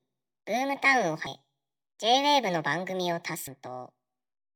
「ブームタウン」をはめ JWAVE の番組を多数担当